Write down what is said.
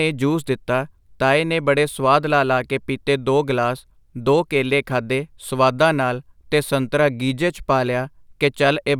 ਨੇ ਜੂਸ ਦਿੱਤਾ ਤਾਏ ਨੇ ਬੜੇ ਸਵਾਦ ਲਾ ਲਾ ਕੇ ਪਿਤੇ ਦੋ ਗਲਾਸ, ਦੋ ਕੇਲੇ ਖਾਦੇ ਸਵਾਦਾਂ ਨਾਲ ਤੇ ਸੰਤਰਾ ਗੀਜੇ 'ਚ ਪਾ ਲਿਆ ਕਿ ਚੱਲ ਇਹ